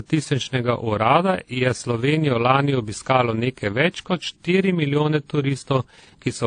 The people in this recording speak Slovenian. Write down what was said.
statističnega urada je Slovenijo lani obiskalo nekaj več kot štiri milijone turistov, ki so